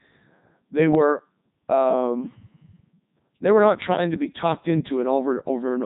they were. Um, they were not trying to be talked into it over, over and